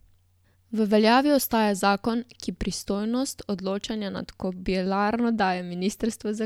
V veljavi ostaja zakon, ki pristojnost odločanja nad kobilarno daje ministrstvu